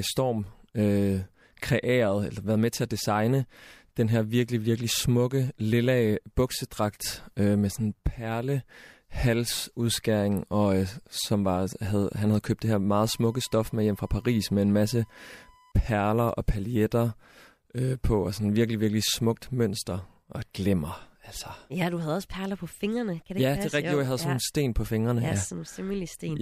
Storm, øh, kreeret, eller været med til at designe den her virkelig, virkelig smukke lilla buksedragt øh, med sådan en perle halsudskæring, og øh, som var, havde, han havde købt det her meget smukke stof med hjem fra Paris med en masse perler og paljetter øh, på, og sådan virkelig, virkelig smukt mønster og glimmer. Altså. Ja, du havde også perler på fingrene. Kan det ja, det er rigtigt. Jo. Jeg havde sådan en ja. sten på fingrene. Ja, ja. sådan en simili-sten.